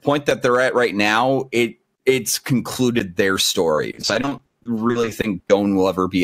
point that they're at right now, it it's concluded their stories. I don't really think Gon will ever be